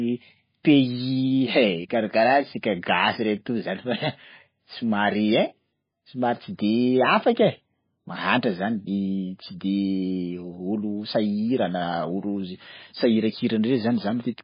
pays karakaraha asika gasy reto to zany fa somary ein somary tsy de afaka ai, mahantra zany tsy de olo sahirana oro zay sahirankirana reny zany, zany matetika